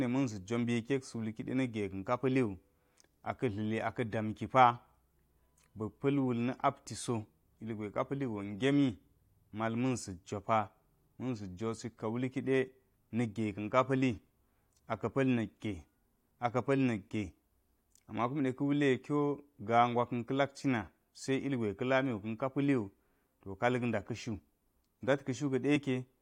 ma̱n za̱k jwa mbeki yek sa wulke nak gen ka̱n kapa̱liwu, aka̱ tlili aka damki re ba̱k pa̱l wulna abti go, ilgwe ka pa̱li go ngemi mal ma̱n za̱k jwa pa. Ma̱n za̱k jwa wo sika wulki de na̱k ge ka̱n ka pa̱li, aka̱ pa̱l na̱gge kapali, aka̱ pa̱l na̱gge, aka̱ pa̱l na̱gge. Ama kume ka wule kiwo gaa gwa ka̱n ka̱ lak cina se ilgwe ka̱lamiwu ka̱n ka pa̱li wu to ka lu nda ka̱ shu ndata ka shu kaḏe yeke,